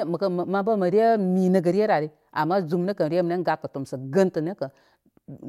məkən məni bə məre minəgə rerə ari ama zum nəkə remren gakə tomsə gəntə nəkə